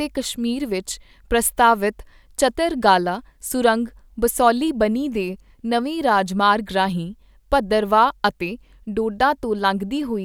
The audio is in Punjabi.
ਕਸ਼ਮੀਰ ਵਿਚ ਪ੍ਰਸਤਾਵਿਤ ਚਤਰਗਾਲਾ ਸੁਰੰਗ ਬਸੋਲੀ ਬਨੀ ਦੇ ਨਵੇਂ ਰਾਜਮਾਰਗ ਰਾਹੀਂ ਭੱਦਰਵਾਹ ਅਤੇ ਡੋਡਾ ਤੋਂ ਲੰਘਦੀ ਹੋਈ